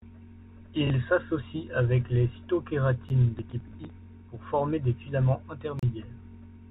Ils s'associent avec les cytokératines de type I pour former des filaments intermédiaires.